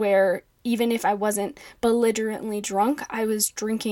where even if I wasn't belligerently drunk, I was drinking